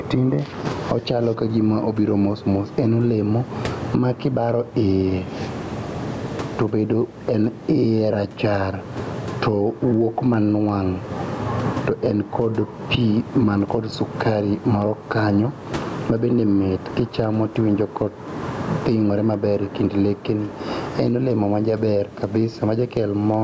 tinde ochalo ka gima obiro mos mos. En olemo makibaro iye tobedo, en iye to rachar to wuok manuang' to en kod pii man kod sukari moro kanyo ma bende mit kichamo tiwinjo kothinyore maber e kind lekeni. En olemo majaber kabisa majakel mor.